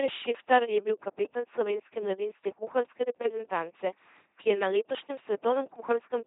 Šiftar je bil kapetan Slovenske mladinske kuharske reprezentance, ki je na letošnjem svetovnem kuharskem